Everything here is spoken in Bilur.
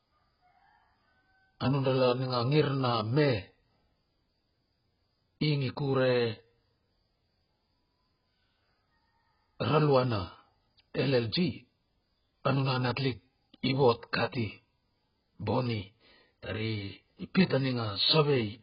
anundala ngir na me ing ikure raluana llg a nuna natlik i vot kati. Bonnie tar i pit aninga savei